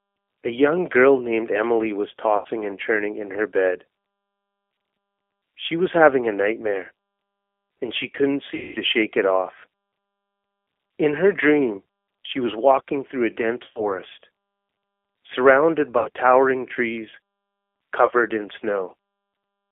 a young girl named Emily was tossing and turning in her bed. She was having a nightmare, and she couldn't seem to shake it off. In her dream, she was walking through a dense forest, surrounded by towering trees covered in snow.